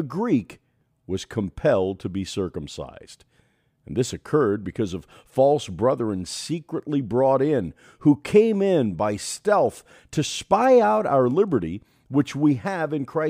Greek, was compelled to be circumcised. And this occurred because of false brethren secretly brought in, who came in by stealth to spy out our liberty, which we have in Christ